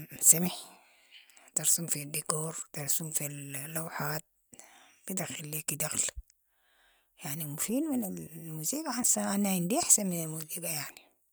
سمح، بترسم في الديكور، ترسم في لوحات، بدخل ليكي دخل، يعني مفيد من الموسيقى، حسي انا عني أحسن من الموسيقى يعني.